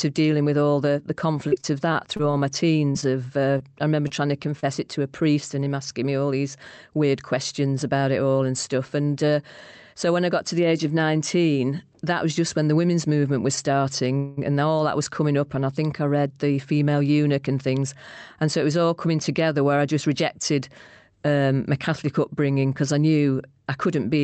of dealing with all the the conflict of that through all my teens. Of uh, I remember trying to confess it to a priest and him asking me all these weird questions about it all and stuff. And uh, so when I got to the age of nineteen, that was just when the women's movement was starting and all that was coming up. And I think I read the female eunuch and things. And so it was all coming together where I just rejected um, my Catholic upbringing because I knew I couldn't